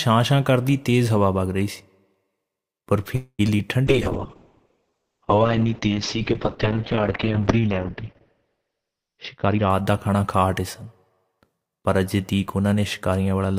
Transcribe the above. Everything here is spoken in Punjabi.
ਛਾਂ-ਛਾਂ ਕਰਦੀ ਤੇਜ਼ ਹਵਾ ਵਗ ਰਹੀ ਸੀ ਪਰ ਫੀਲੀ ਠੰਡੀ ਹਵਾ ਹਵਾ ਇੰਨੀ ਤੇਜ਼ ਸੀ ਕਿ ਪੱਤਿਆਂ ਨੂੰ ਝਾੜ ਕੇ ਅੰਬਰੀ ਲੈ ਉੱਡੇ ਸ਼ਿਕਾਰੀ ਰਾਤ ਦਾ ਖਾਣਾ ਖਾ ਹਟੇ ਸਨ ਪਰ ਅਜੇ ਤੀਕ ਉਹਨਾਂ ਨੇ ਸ਼ਿਕਾਰੀਆਂ ਵਾਲਾ